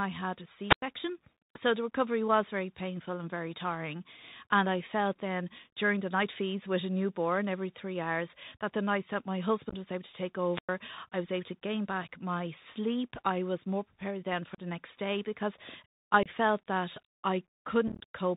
I had a C-section so the recovery was very painful and very tiring. And I felt then during the night feeds with a newborn every three hours that the nights that my husband was able to take over, I was able to gain back my sleep. I was more prepared then for the next day because I felt that I couldn't cope